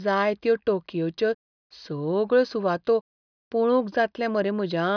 जाय त्यो टोकियोच्यो सगळ्यो सुवातो पळोवंक जातलें मरे म्हाज्यान?